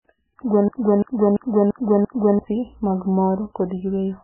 Gweno nyasi mag mor kod yueyo.